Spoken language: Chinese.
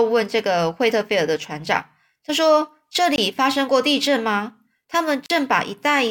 问这个惠特菲尔的船长，他说：“这里发生过地震吗？”他们正把一袋一